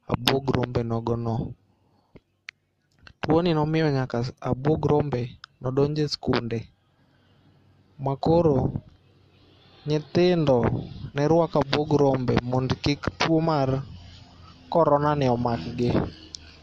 abuog rombe nogo no. Tuo ni nomiyo nyaka abuog rombe nodonje skunde makoro nyithindo nerwako abuog rombe mondo kik tuo mar korona ni omak gi